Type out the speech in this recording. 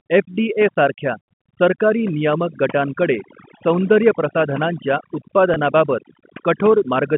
एफ.डी.ए.सारख्या सरकारी नियामक गटांकडे सौंदर्यप्रसाधनांच्या उत्पादनाबाबत कठोर